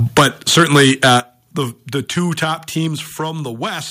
but certainly, uh, the the two top teams from the West